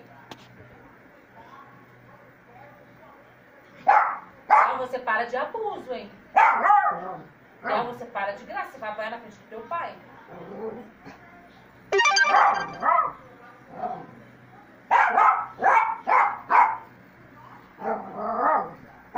Então você para de abuso, hein? Então você para de graça, você vai apanhar na frente do teu pai.